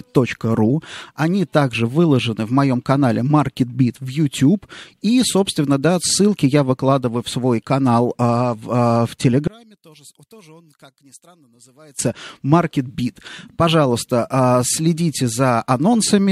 Они также выложены в моем канале Market Beat в YouTube. И, собственно, да, ссылки я выкладываю в свой канал а, в, а, в Телеграме. Тоже, тоже он, как ни странно, называется Market Beat. Пожалуйста, следите за анонсами,